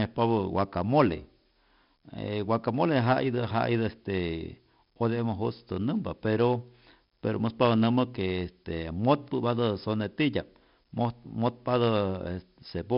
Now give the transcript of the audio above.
nyäjmayajpapä wakamole, e wakamole ja itä ja itä este ote'ojmä jutztä nämpa, pero pero muspatä nämä que este motpä'patä sone titya'p, mot motpatä e